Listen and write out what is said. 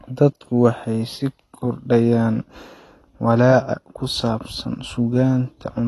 Dadku waxay sii kordhayaan walaaca ku saabsan sugnaanta